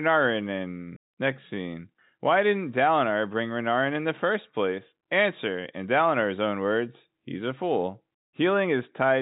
Renarin in. Next scene. Why didn't Dalinar bring Renarin in the first place? Answer, in Dalinar's own words, he's a fool. Healing is tied